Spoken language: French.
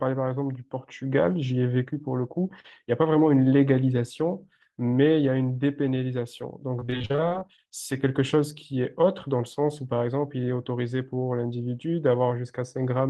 parlé par exemple du Portugal, j'y ai vécu pour le coup, il n'y a pas vraiment une légalisation, mais il y a une dépénalisation. Donc déjà, c'est quelque chose qui est autre dans le sens où par exemple, il est autorisé pour l'individu d'avoir jusqu'à 5 grammes